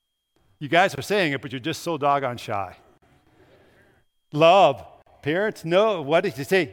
You guys are saying it, but you're just so doggone shy. Love parents? No. What did he say?